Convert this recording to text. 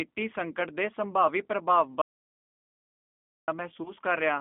ਵਿੱਤੀ ਸੰਕਟ ਦੇ ਸੰਭਾਵੀ ਪ੍ਰਭਾਵ ਬਾਰੇ ਮਹਿਸੂਸ ਕਰ ਰਿਹਾ